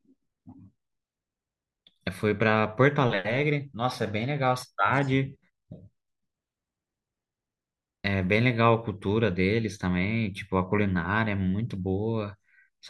fui para Porto Alegre. Nossa, é bem legal a cidade, é bem legal a cultura deles também. Tipo, a culinária é muito boa,